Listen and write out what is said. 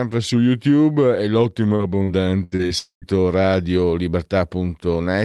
su YouTube e l'ottimo e abbondante sito radiolibertà.net.